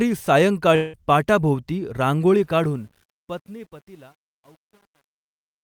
सायंकाळी पाटाभोवती रांगोळी काढून पत्नी पतीला औक्षण करते व